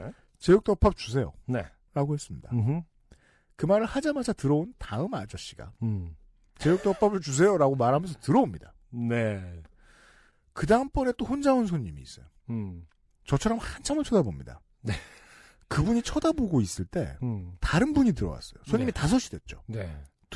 제육덮밥 주세요. 네. 라고 했습니다. 음흠. 그 말을 하자마자 들어온 다음 아저씨가 음. 제육덮밥을 주세요라고 말하면서 들어옵니다. 네. 그 다음번에 또 혼자 온 손님이 있어요. 음. 저처럼 한참을 쳐다봅니다. 네. 그분이 쳐다보고 있을 때 음. 다른 분이 들어왔어요. 손님이 네. 다섯이 됐죠. 네. 두,